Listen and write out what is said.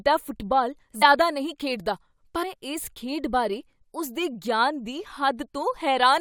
ਬੇਟਾ ਫੁੱਟਬਾਲ ਜ਼ਿਆਦਾ ਨਹੀਂ ਖੇਡਦਾ ਪਰ ਮੈਂ ਇਸ ਖੇਡ ਬਾਰੇ ਉਸ ਦੇ ਗਿਆਨ ਦੀ ਹੱਦ ਤੋਂ ਹੈਰਾਨ